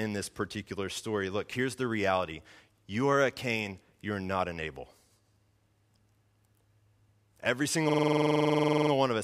this particular story. Look, here's the reality you are a Cain, you're not an Abel. Every single one of us,